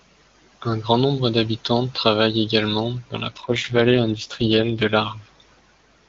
Un grand nombre d'habitants travaillent également dans la proche vallée industrielle de l'Arve.